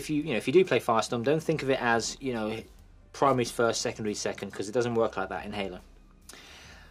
you you know if you do play Firestorm, don't think of it as you know primaries first, secondaries second, because it doesn't work like that in Halo.